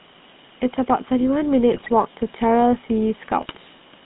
It's about thirty one minutes' Walk to Terror Sea Scouts